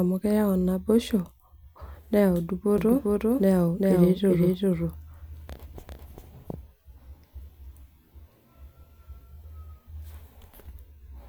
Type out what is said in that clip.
amu keyau naboisho, neyau dupoto, neyau eretoto